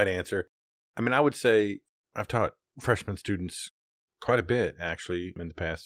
answer. I mean, I would say I've taught freshman students quite a bit actually in the past